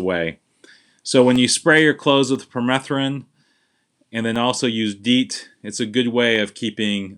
away. So when you spray your clothes with permethrin and then also use DEET, it's a good way of keeping